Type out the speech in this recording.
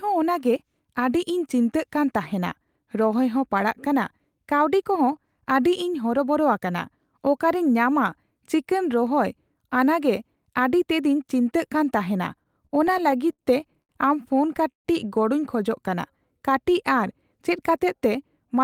ᱦᱚᱸ ᱚᱱᱟᱜᱮ ᱟᱰᱤ ᱤᱧ ᱪᱤᱱᱛᱟᱹ ᱠᱟᱱ ᱛᱟᱸᱦᱮᱱᱟ ᱨᱚᱦᱚᱭ ᱦᱚᱸ ᱯᱟᱲᱟᱜ ᱠᱟᱱᱟ ᱠᱟᱣᱰᱤ ᱠᱚᱦᱚᱸ ᱟᱰᱤ ᱤᱧ ᱦᱚᱨᱚ ᱵᱚᱨᱚ ᱟᱠᱟᱱᱟ ᱚᱠᱟᱨᱤᱧ ᱧᱟᱢᱟ ᱪᱮᱠᱟᱹᱧ ᱨᱚᱦᱚᱭ ᱟᱱᱟᱜᱮ ᱟᱰᱤ ᱛᱮᱫᱤᱧ ᱪᱤᱱᱛᱟᱹᱜ ᱠᱟᱱ ᱛᱟᱸᱦᱮᱱᱟ ᱚᱱᱟ ᱞᱟᱹᱜᱤᱛᱜᱮ ᱟᱢ ᱯᱷᱳᱱ ᱠᱟᱴᱤᱪ ᱜᱚᱲᱚᱤᱧ ᱠᱷᱚᱡᱚᱜ ᱠᱟᱱᱟ ᱠᱟᱴᱤᱪ ᱟᱨ ᱪᱮᱫ ᱠᱟᱛᱮᱫ ᱛᱮ